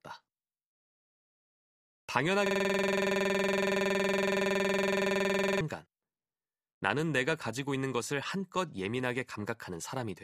당연하게 순간, 나는 내가 가지고 있는 것을 한껏 예민하게 감각하는 사람이